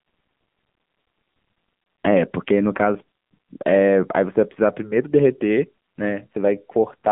É, porque no caso, é, aí você vai precisar primeiro derreter, né? Você vai cortar